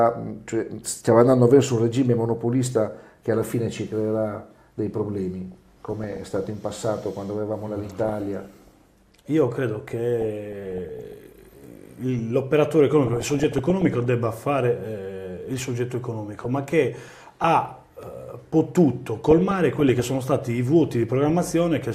cioè stiamo andando verso un regime monopolista che alla fine ci creerà dei problemi? come è stato in passato quando avevamo mm. l'Italia? Io credo che l'operatore economico, il soggetto economico debba fare eh, il soggetto economico, ma che ha eh, potuto colmare quelli che sono stati i vuoti di programmazione che